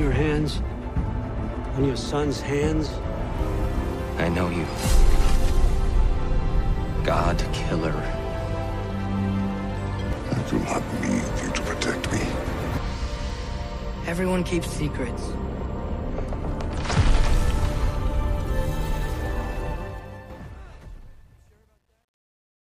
your hands? On your son's hands? I know you. God killer. I do not need you to protect me. Everyone keeps secrets. that?